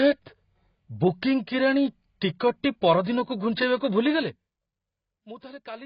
ଧେତ୍! Booking କିରାଣୀ ଟିକଟ୍‌ଟି ପରଦିନକୁ ଘୁଞ୍ଚେଇବାକୁ ଭୁଲି ଗଲେ। ମୁଁ ତା'ହେଲେ କାଲି